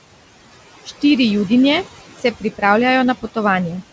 Štiri Judinje se pripravljajo na potovanje.